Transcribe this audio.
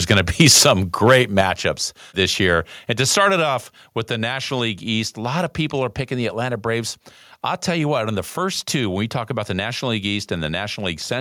going to be some great matchups this year. And to start it off with the National League East, a lot of people are are picking the Atlanta Braves. I'll tell you what, on the first two, when we talk about the National League East and the National League